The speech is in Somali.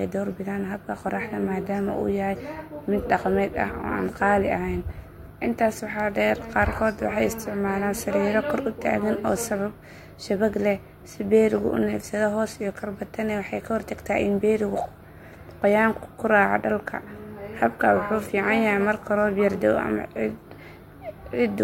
door bidaan habka qorraxda maadaama uu yahay mid dhaqameed ah oo aan qaali ahayn. Intaa waxaa dheer, qaarkood waxay isticmaalaan sariiro kor u taagan oo shabag leh si berrygu u neefsado hoos iyo korba. Tani waxay ka hortagtaa in berrygu qoyaanku ka raaco dhulka. Habkan wuxuu fiican yahay marka roob yar da’o ama ciiddu